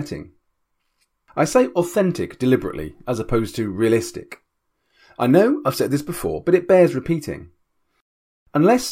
setting. I say authentic deliberately, as opposed to realistic. I know I've said this before, but it bears repeating. Unless